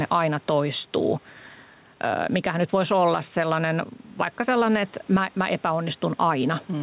aina toistuu. Mikähän nyt voisi olla sellainen, vaikka sellainen, että mä, mä epäonnistun aina